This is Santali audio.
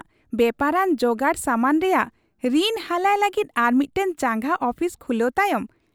ᱵᱮᱯᱟᱨᱟᱱ ᱡᱚᱜᱟᱲᱥᱟᱢᱟᱱ ᱨᱮᱭᱟᱜ ᱨᱤᱱ ᱦᱟᱞᱟᱭ ᱞᱟᱹᱜᱤᱫ ᱟᱨ ᱟᱨᱢᱤᱫᱴᱟᱝ ᱪᱟᱸᱜᱟ ᱟᱯᱷᱤᱥ ᱠᱷᱩᱞᱟᱹᱣ ᱛᱟᱭᱚᱢ